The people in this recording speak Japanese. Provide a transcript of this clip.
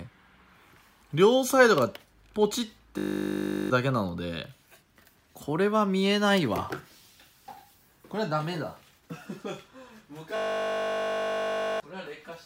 両サイドがポチってだけなので、これは見えないわ。これはダメだ。昔これは劣化し